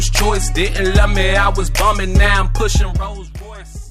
choice. Didn't love me, I was bumming. Now I'm pushing Rolls Royce.